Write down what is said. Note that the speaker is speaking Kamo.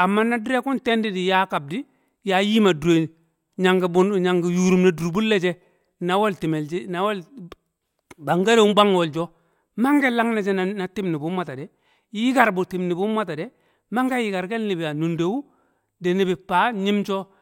amma na dire kur tendi din ya kab di ya nyim a dure nyangi buyangi yurum ne dur bulleshe na wel time shi na wel bangare nbwang nwol sho, lang ne she na tub nuhu wa ma ta de, nyikar bu tib nu bu nwmato de, mange yikan kel nibi a nunde wu di nibi faa nyim so